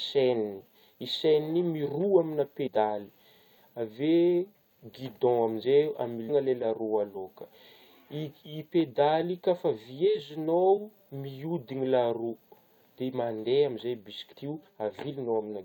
chaine, io chaine io miroha aminah pedaly avy eo gidon amin'izey hamiliagna ilay laroa aloha ka ,i-i-pedaly io ka efa vohezognao miodigna laroa dia mandeha amin'zey bisikileta io avilignao aminah